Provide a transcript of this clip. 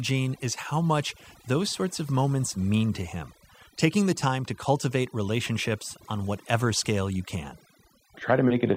Jean is how much those sorts of moments mean to him, taking the time to cultivate relationships on whatever scale you can. Try to make it a